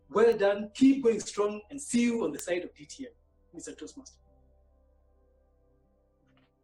Well done. Keep going strong and see you on the side of DTM, Mr. Toastmaster.